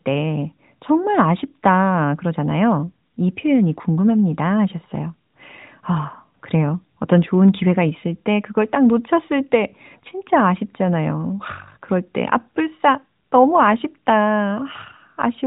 때, 정말 아쉽다, 그러잖아요. 이 표현이 궁금합니다. 하셨어요. 아, 그래요. 어떤 좋은 기회가 있을 때, 그걸 딱 놓쳤을 때, 진짜 아쉽잖아요. 와, 그럴 때, 아뿔싸, 너무 아쉽다. 아,